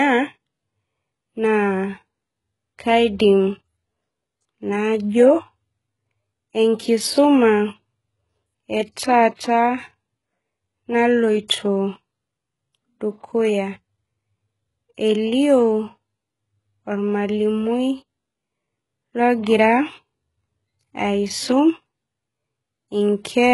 naa kaidim najo enkisuma etaata naloito dukuya elio ormalimui logira aisum inkera